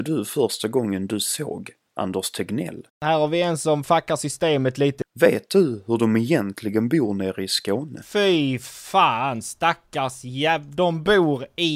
du första gången du såg Anders Tegnell. Här har vi en som fuckar systemet lite. Vet du hur de egentligen bor nere i Skåne? Fy fan, stackars jäv... De bor i